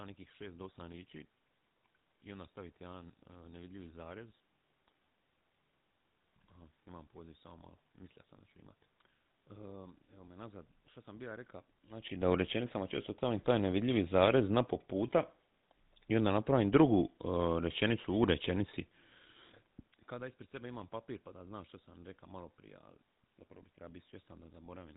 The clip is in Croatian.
nekih 6 do 8 ići, i onda staviti jedan eh, nevidljivi zarez. imam poziv samo malo, mislio sam da ću imati. Evo me nazad, što sam bio rekao, znači da u rečenicama često stavim taj nevidljivi zarez na puta i onda napravim drugu eh, rečenicu u rečenici. Kada ispred sebe imam papir pa da znam što sam rekao malo prije, ali zapravo bi treba biti svjestan da zaboravim